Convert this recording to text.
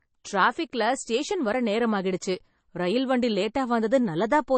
டிராபிக்ல station வர நேரம் ஆகிடுச்சு, ரயில் வண்டி லேட்டா வந்தது நல்லதா